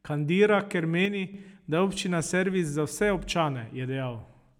Kandira, ker meni, da je občina servis za vse občane, je dejal.